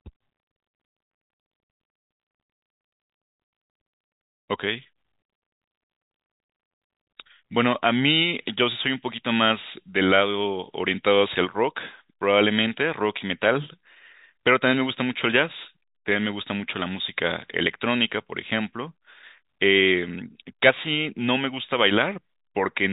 ok. Bueno, a mí yo sí soy un poquito más del lado orientado hacia el rock, probablemente rock y metal, pero también me gusta mucho el jazz, también me gusta mucho la música electrónica, por ejemplo. Eh, casi no me gusta bailar porque